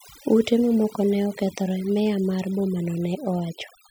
Ute mamoko ne okethore, meya mar boma no ne owacho.